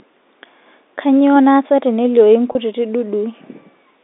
kanyioo naasa teneliooyu nkutiti dudui.